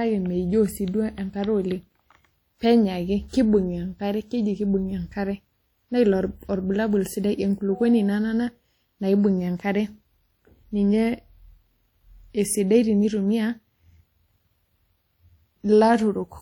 kake meijo si duo enkare oleng. Penyo ake. Kibung' enkare. Keji kibung' enkare. Nailo orbulabul sidai, enkulukuoni nanana, naibung' enkare. Ninye esidai tenitumia ilaturok